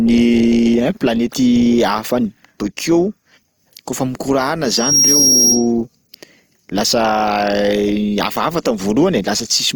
amin'ny ei planety hafa any, bakeo kaofa mikorana zany reo lasa hafahafa tam'voalohany e lasa tsisy